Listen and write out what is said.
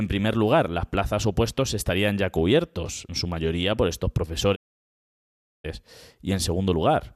En primer lugar, las plazas o puestos estarían ya cubiertos, en su mayoría por estos profesores residentes. Y en segundo lugar,